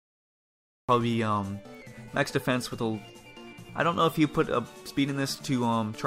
probably be um, max defense with a. I don't know if you put a speed in this to um, try